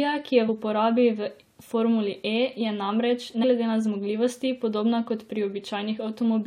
ki je uporabi v Formuli E, je namreč, glede na zmogljivosti, podobna kot pri običajnih avtomobilih.